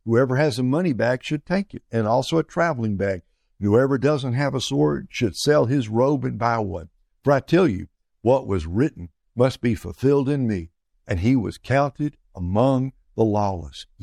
whoever has a money bag should take it, and also a traveling bag. Whoever doesn't have a sword should sell his robe and buy one. For I tell you, what was written must be fulfilled in me. And he was counted among the lawless.